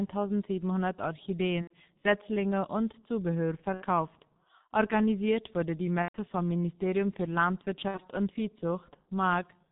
1700 Orchideen, Setzlinge und Zubehör verkauft. Organisiert wurde die Messe vom Ministerium für Landwirtschaft und Viehzucht, MAG.